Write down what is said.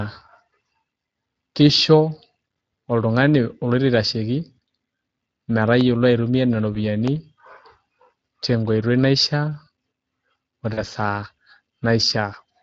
kisho oltungani oloito aitashoki metayiolo aitumiya nena ropiyiani tenkoitoi naishaa otesaa naishaa.